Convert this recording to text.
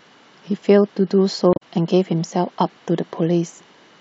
he failed to do so and gave himself up to the Police